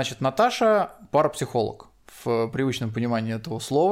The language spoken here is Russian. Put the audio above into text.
значит, Наташа – парапсихолог, в привычном понимании этого слова.